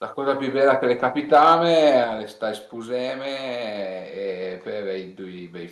La coza pi bela ch'al e capitame al e stait spuzeme e pöi avei düi bei